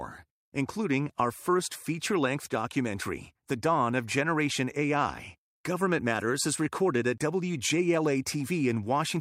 more, including our first feature length documentary, The Dawn of Generation AI. Government Matters is recorded at WJLA TV in Washington,